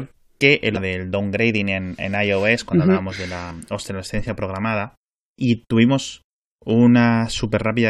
que el del downgrading en, en iOS cuando hablábamos de la obsolescencia programada y tuvimos una súper rápida